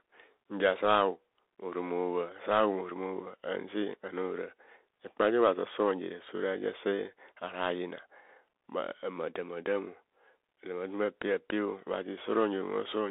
nzia sa hu orom obhoa sa hu orom obhoa anze ani hora ekpa ja obhazi osonyire so ra ja asa hara yina mmdama dam ape bhapebho obhazi soro nyi pore orom osonyi